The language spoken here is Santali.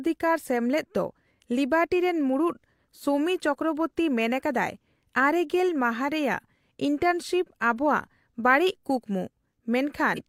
ᱢᱟᱱᱚᱵᱟᱫᱷᱤᱠᱟᱨ ᱥᱮᱢᱞᱮᱫ ᱫᱚ ᱞᱤᱵᱟᱨᱴᱤ ᱨᱮᱱ ᱢᱩᱲᱩᱫ ᱥᱚᱢᱤ ᱪᱚᱠᱨᱚᱵᱚᱨᱛᱤ ᱢᱮᱱ ᱟᱠᱟᱫᱟᱭ ᱟᱨᱮ ᱜᱮᱞ ᱢᱟᱦᱟ ᱨᱮᱭᱟᱜ ᱤᱱᱴᱟᱨᱱᱥᱤᱯ ᱟᱵᱚᱣᱟᱜ ᱵᱟᱹᱲᱤᱡ ᱠᱩᱠᱢᱩ ᱢᱮᱱᱠᱷᱟᱱ